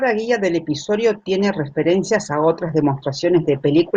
guía del episodio tiene referencias a otras demostraciones de películas